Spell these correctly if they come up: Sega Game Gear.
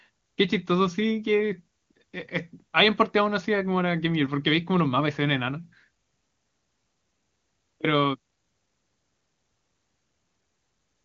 Qué chistoso, sí, que eh, eh, hayan porteado una así a como era Game Gear, porque veis como los mapas y se ven enanos. Pero,